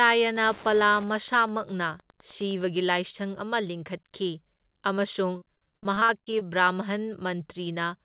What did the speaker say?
ꯅꯔꯌꯅ ꯄꯂ ꯃꯁꯥꯃꯛꯅ ꯁꯤꯚꯒꯤ ꯂꯥꯏꯁꯪ ꯑꯃ ꯂꯤꯡꯈꯠꯈꯤ, ꯑꯃꯁꯨꯡ ꯃꯍꯥꯛꯀꯤ ꯕ꯭ꯔꯥꯝꯍꯟ ꯃꯟꯇ꯭ꯔꯤꯅ